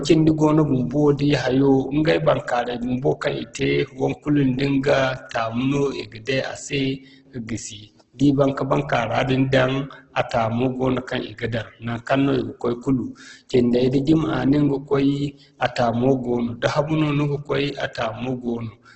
cindi goono bumbo da i hayo, ɲgay baŋkaaray bumbo kaŋ i te, wonkulu da ɲga taamu no i ga day a se ma gisi. Da i baŋ ma baŋkaara din daŋ, a taamo goono kaŋ i ga daŋ naŋkaŋ no i ga koy kulu. Cinday da Jumaa no ni ga koy, a taamo goono da habu no ni ga koy, a taamo goono